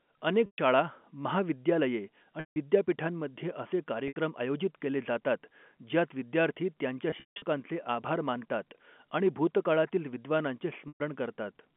अनेक शाळा, महाविद्यालये आणि विद्यापीठांमध्ये असे कार्यक्रम आयोजित केले जातात ज्यात विद्यार्थी त्यांच्या शिक्षकांचे आभार मानतात आणि भूतकाळातील विद्वानांचे स्मरण करतात.